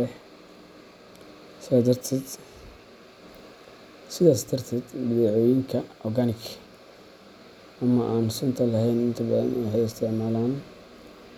leh, sidaas darteed badeecooyinka organic ama aan sunta lahayn inta badan waxay isticmaalaan